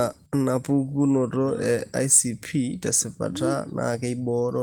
inaapuku eICP tesipata naakeibooro